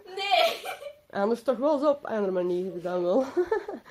Nee. Anders toch wel zo op andere manier dan wel.